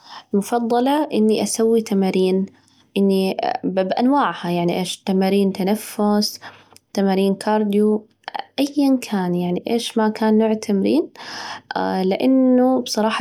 المفضلة إني أسوي تمارين، إني بأنواعها، يعني إيش؟ تمارين تنفس، تمارين كارديو، إيا كان يعني إيش ما كان نوع التمرين، لأنه بصراحة